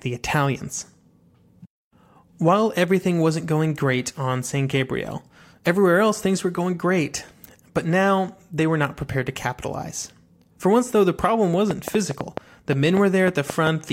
the Italians. While everything wasn't going great on Saint Gabriel, everywhere else things were going great, but now they were not prepared to capitalize. For once, though, the problem wasn't physical. The men were there at the front,